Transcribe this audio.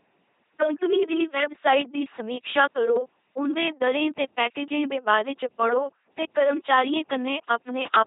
company दी website दी समीक्षा करो, उं'दे दरें ते पैकेजें दे बारे च पढ़ो ते कर्मचारियें कन्नै अपने